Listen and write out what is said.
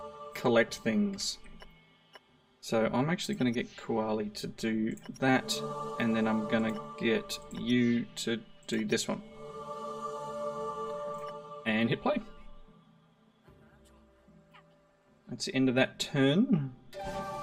collect things. So I'm actually going to get Kuali to do that, and then I'm going to get you to do this one. And hit play. That's the end of that turn